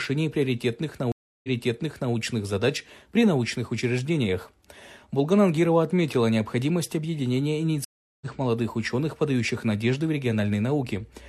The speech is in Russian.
решении приоритетных научных задач при научных учреждениях. Булганангирова отметила необходимость объединения инициативных молодых ученых, подающих надежды в региональной науке.